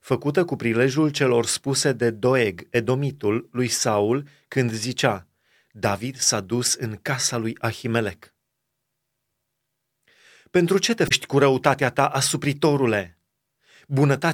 făcută cu prilejul celor spuse de Doeg, edomitul lui Saul, când zicea, David s-a dus în casa lui Ahimelec. Pentru ce te fălești cu răutatea ta asupritorule? Bunătatea